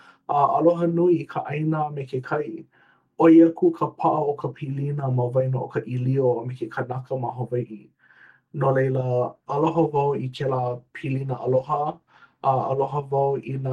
a aloha nui i ka ʻāina a me ke kai. ʻOi aku ka paʻa o ka pilina ma waena o ka ʻīlio a me ke kanaka ma Hawaiʻi, no laila aloha wau i kēlā pilina aloha. A aloha wau i nā